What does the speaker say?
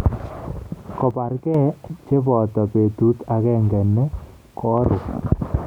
Kobargei cheboto betut agenge ne korup